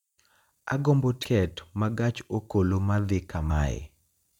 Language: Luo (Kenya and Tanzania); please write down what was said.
Agombo tiket ma gach okoloma dhi kamae